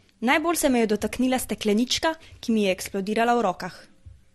Najbolj se me je dotaknila steklenička, ki mi je eksplodirala v rokah.